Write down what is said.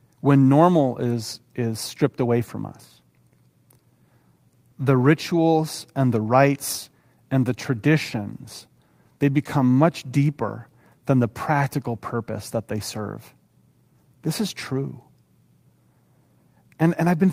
when normal is, is stripped away from us, the rituals and the rites and the traditions, they become much deeper than the practical purpose that they serve. This is true. And, and I've been